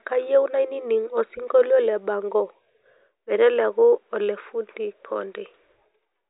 kayieu naining osinkolio le bango meteleku ole fundi konde